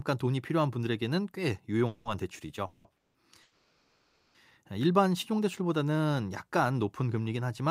잠깐 돈이 필요한 분들에게는 꽤 유용한 대출이죠. 일반 식용대출보다는 약간 높은 금리긴 하지만